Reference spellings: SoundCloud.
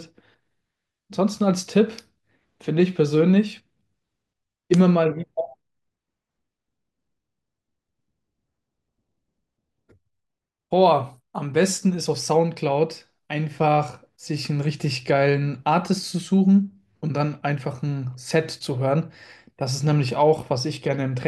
Ansonsten als Tipp, finde ich persönlich, immer mal Boah, am besten ist auf SoundCloud einfach sich einen richtig geilen Artist zu suchen und dann einfach ein Set zu hören. Das ist nämlich auch, was ich gerne im